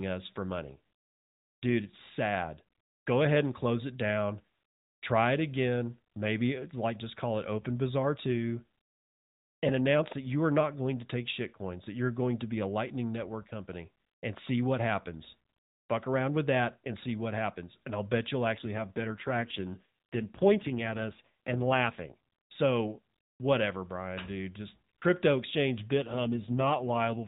us for money. Dude, it's sad. Go ahead and close it down. Try it again. Maybe like just call it Open Bazaar 2 and announce that you are not going to take shitcoins, that you're going to be a Lightning Network company and see what happens. Buck around with that and see what happens. And I'll bet you'll actually have better traction than pointing at us and laughing. So, whatever, Brian, dude. Just crypto exchange Bithumb is not liable